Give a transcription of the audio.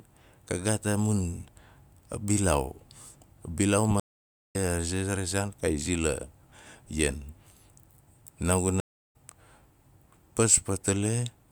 ka gaat a mun a bilaau, bilaau ma a ze ra man saan ka i izi la ian. Naaguna paa fatali